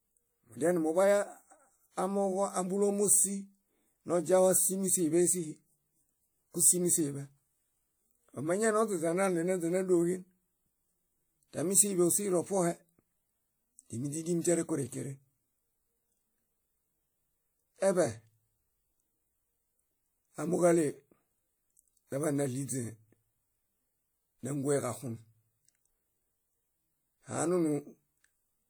Mudialenuḃay amooġo ámbulomiosi noźiaġo ásimi siḃe síhi, kúsimi siḃe. Omañainioźaźa náźanadoġen tamisiḃe ósiro ṗuohe, tímiźimitera kórekeren. Eḃe, amooġo álee naḃane náɭiźẽe, nángueġaxun. Haanunu